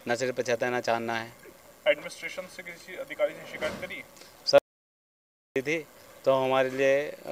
ना सिर पछता है ना चाहना है एडमिनिस्ट्रेशन से किसी अधिकारी से शिकायत करी सर दी थी तो हमारे लिए